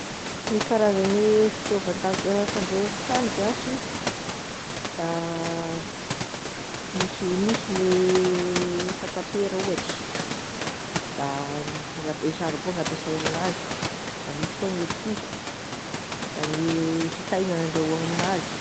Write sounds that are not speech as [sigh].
Gne karazagny e fitaovan-dak- fandrahoa hany zashy, da [hesitation] misy misy gne [hesitation] fatapera ohatry, da gn'ampe- saribao gn'ampiasay aminazy, da misy koa gne toko da gne hitay no andrahoa aminazy,